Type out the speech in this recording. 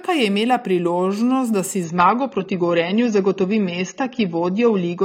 je imela priložnost, da si z zmago proti Gorenju zagotovi mesta, ki vodijo v ligo